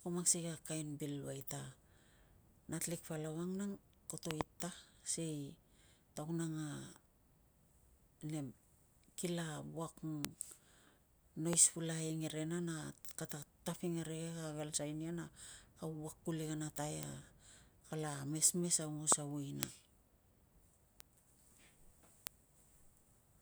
ko mang sikei a kain bil luai ta natlik palau ang nang koto ita sikei taun ang a nem kila wuak nois pulakai e ngerena na kata taping arikek a ka galsai nia na ka wuak kuli kana tai a kala mesmes aongos a ui ina.